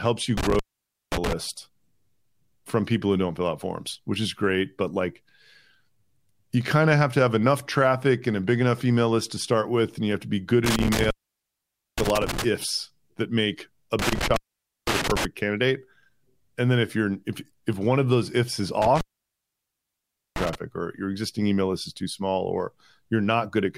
helps you list from people who don't fill out forms, which is great. But like, you kind of have to have enough traffic and a big enough email list to start with, and you have to be good ifs that make a perfect candidate and then if you're if if one of those ifs is off, traffic or your existing email list is too small or you're not good at